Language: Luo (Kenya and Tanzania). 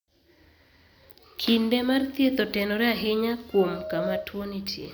Kinde mar thieth otenore ahinya kuom kama tuwo nitie.